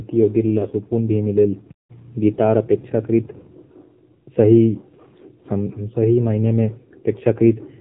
सुकून मिल जायल। और गाना